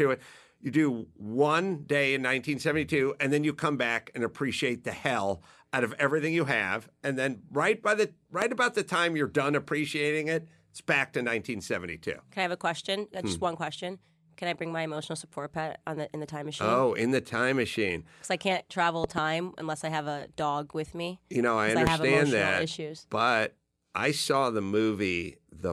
to it. You do one day in 1972, and then you come back and appreciate the hell out of everything you have. And then right by the right about the time you're done appreciating it it's back to 1972. Can I have a question? Uh, just hmm. one question. Can I bring my emotional support pet on the in the time machine? Oh, in the time machine. Because I can't travel time unless I have a dog with me. You know, I understand I that. Issues. But I saw the movie The